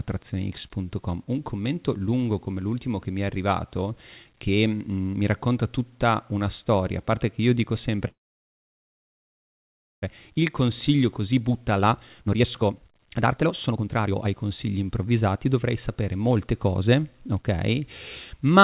www.attrazionex.com. Un commento lungo come l'ultimo che mi è arrivato, che mh, mm, mi racconta tutta una storia, a parte che io dico sempre, il consiglio così butta là, non riesco a a dartelo, sono contrario ai consigli improvvisati, dovrei sapere molte cose, ok?